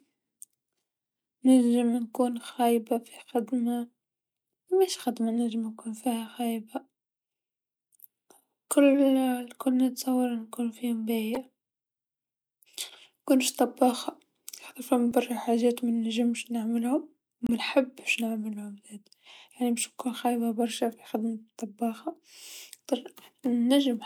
نجم نكون خايبا في خدمه مش خدما نجم نكون فيها خايبا الكل، الكل نتصور نكون فيهم باهيا، منكونش طباخا خاطر فما برا حاجات منجمش نخدمهم و منحبش نعملهم زادا، يعني مش نكون خايبا برشا في خدمة الطباخه، نجم